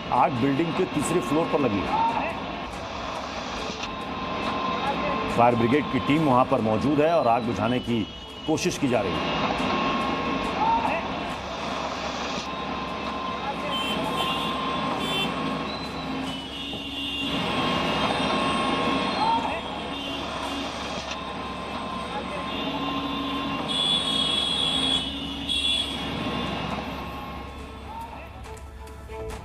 आग बिल्डिंग के तीसरे फ्लोर पर लगी है फायर ब्रिगेड की टीम वहां पर मौजूद है और आग बुझाने की कोशिश की जा रही है